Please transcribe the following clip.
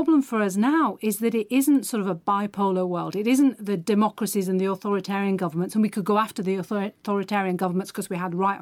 problem for us now is that it isn't sort of a bipolar world. It isn't the democracies and the authoritarian governments, and we could go after the authoritarian governments because we had right